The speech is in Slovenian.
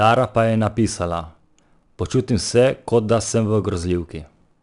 Lara pa je napisala: "Počutim se, kot da sem v grozljivki.